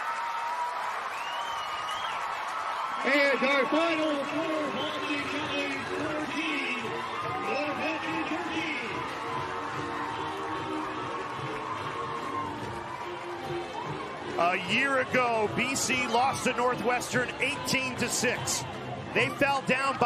And our final for Boston College 13, Northwestern 13. A year ago, BC lost to Northwestern 18 to 6. They fell down